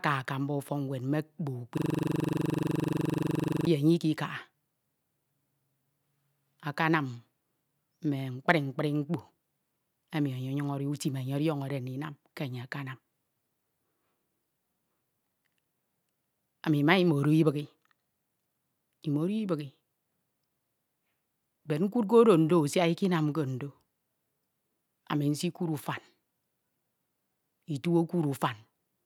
aka akamba ufok nwed mme bo ukpep enye ikikaha akanam mme mkpri mkpri mkpo emi emyuñ enye onyañ ọdiọñọde ndinam ami ma ei imedo ibighi imedo ibighe bed nkuudke oro ndo siak ukinamke ndo nkukuud ufan itu okaad ufan